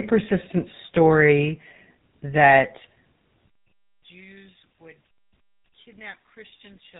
persistent story that Jews would kidnap Christian